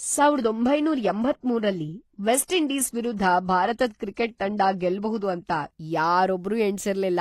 ಸಾವಿರದ ಒಂಭೈನೂರ ಎಂಭತ್ತಮೂರು ರಲ್ಲಿ ವೆಸ್ಟ್ ಇಂಡೀಸ್ ವಿರುದ್ಧ ಭಾರತದ್ ಕ್ರಿಕೆಟ್ ತಂಡ ಗೆಲ್ಬಹುದು ಅಂತ ಯಾರೊಬ್ರೂ ಎಣ್ಸಿರ್ಲಿಲ್ಲ!